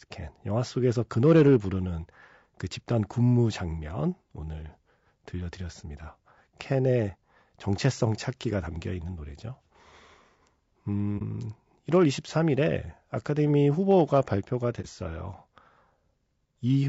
Can 영화 속에서 그 노래를 부르는 그 집단 군무 장면 오늘 들려드렸습니다. 캔의 정체성 찾기가 담겨 있는 노래죠. 음, 1월 23일에 아카데미 후보가 발표가 됐어요.